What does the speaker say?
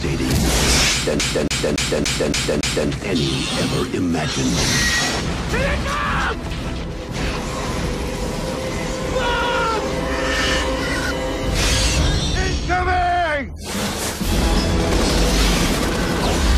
than any ever imagined.